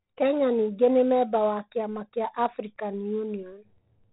Kenya ningĩ nĩ memba wa Kĩama kĩa African Union.